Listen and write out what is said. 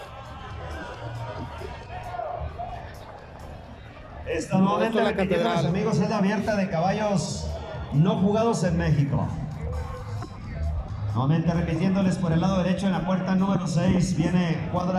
Esta no es la catedral. amigos, es la abierta de caballos no jugados en México. Nuevamente repitiéndoles por el lado derecho en la puerta número 6 viene Cuadra